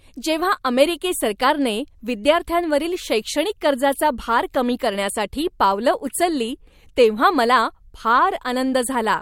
जेव्हा अमेरिकी सरकारने विद्यार्थ्यांवरील शैक्षणिक कर्जाचा भार कमी करण्यासाठी पावलं उचलली तेव्हा मला फार आनंद झाला.